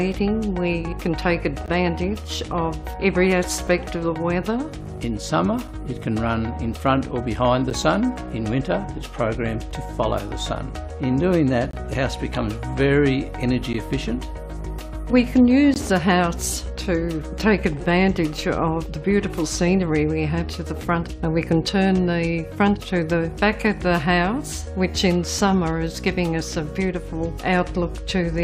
rotating, we can take advantage of every aspect of the weather. In summer, it can run in front or behind the sun. In winter, it's programmed to follow the sun. In doing that, the house becomes very energy efficient we can use the house to take advantage of the beautiful scenery we had to the front and we can turn the front to the back of the house which in summer is giving us a beautiful outlook to the